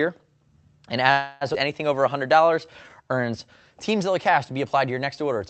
year. And as anything over $100 earns Teamzilla Cash to be applied to your next order. It's